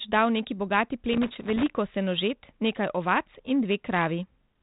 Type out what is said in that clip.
dal neki bogati plemič veliko senožet, nekaj ovac in dve kravi.